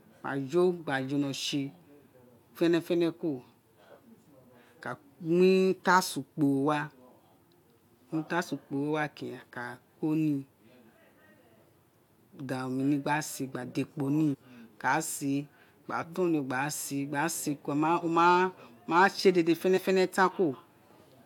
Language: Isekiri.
gba jo gba jolo se fene fene wo ka gbe utasun kpo to wa utasun kporo wewa ke udo ka ko ni da omi ni gba se da ekpo mi wo ka se wo ka iruno kun o nia se dede fene fene ka kuri